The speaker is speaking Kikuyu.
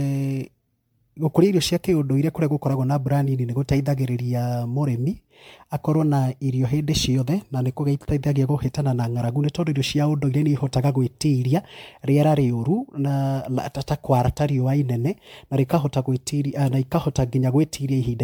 eeh gũkũria irio cia kĩũndũire kũrĩa gũkoragwo na mbura nini nĩgũteithagĩrĩria mũrĩmi akorwo na irio hĩndĩ ciothe, na nĩkũgĩteithagia kũhĩtana na ng'aragu nĩ tondũ irio cia ũndũire nĩihotaga gwĩtiria rĩera rĩũru, na ta kwara ta riũa inene, na rĩkahota gwĩtiria na ikahota nginya gwĩtiria ihinda